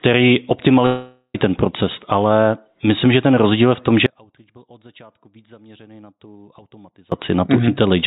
který optimalizují ten proces, ale Myslím, že ten rozdíl je v tom, že automatizaci, na tu mm-hmm. intelligence.